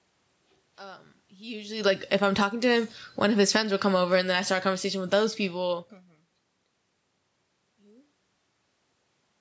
um, he usually like if I'm talking to him, one of his friends will come over, and then I start a conversation with those people. Mm-hmm. Who?